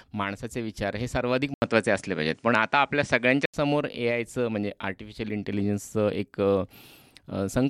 माणसाचे विचार हे सर्वाधिक महत्त्वाचे असले पाहिजेत पण आता आपल्या सगळ्यांच्या समोर ए आयचं म्हणजे आर्टिफिशियल इंटेलिजन्सचं एक संकट